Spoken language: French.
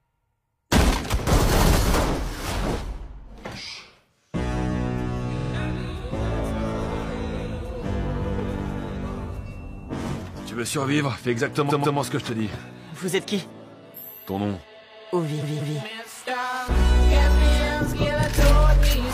Si Tu veux survivre, fais exactement ce que je te dis. Vous êtes qui Ton nom. Ovi.